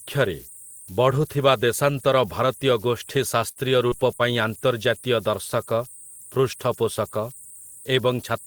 ପକ୍ଷରେ, ବଢ଼ୁଥିବା ଦେଶାନ୍ତର ଭାରତୀୟ ଗୋଷ୍ଠୀ ଶାସ୍ତ୍ରୀୟ ରୂପ ପାଇଁ ଆନ୍ତର୍ଜାତୀୟ ଦର୍ଶକ, ପୃଷ୍ଠପୋଷକ, ଏବଂ